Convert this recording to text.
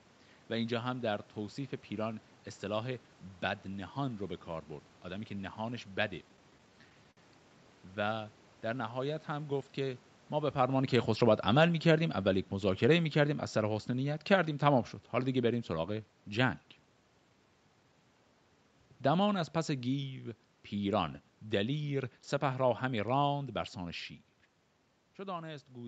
و اینجا هم در توصیف پیران اصطلاح بدنهان رو به کار برد آدمی که نهانش بده و در نهایت هم گفت که ما به فرمان که خسرو باید عمل میکردیم اول یک مذاکره میکردیم از سر حسن نیت کردیم تمام شد حالا دیگه بریم سراغ جنگ دمان از پس گیو پیران دلیر سپه را همی راند برسان شیر چو دانست